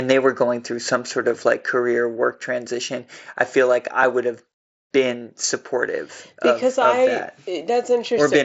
they were going through some sort of like career work transition, I feel like I would have been supportive because of, of I that. that's interesting or been